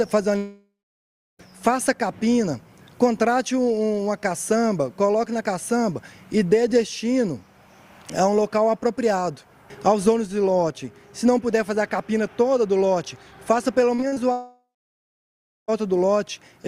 fazer uma Faça capina, contrate um, uma caçamba, coloque na caçamba e dê destino a um local apropriado aos donos de lote. Se não puder fazer a capina toda do lote, faça pelo menos o volta do lote,